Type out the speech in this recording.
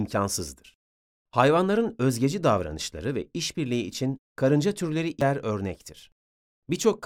imkansızdır. Hayvanların özgeci davranışları ve işbirliği için karınca türleri birer örnektir. Birçok